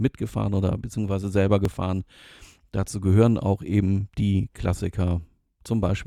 mitgefahren oder beziehungsweise selber gefahren. Dazu gehören auch eben die Klassiker zum Beispiel